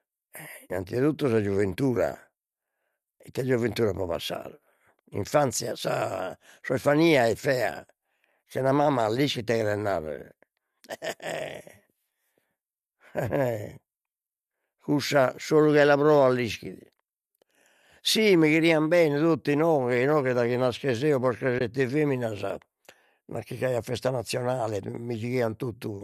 E innanti 'e totu sa gioventura, ite gioventura apo passadu, s'infanzia, sa s'orfania est fea chena mama l'ischis ite chere narrer e cussa solu chi la proat l'ischit, si mi cherian bene totu inoghe inoghe, daghi naschesi eo posca 'e sette feminas, nachi c'aiat festa nazionale mi gighian totu